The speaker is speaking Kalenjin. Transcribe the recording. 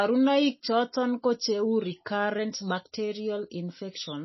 Kabarunaik choton ko cheuu recurrent bacterial infections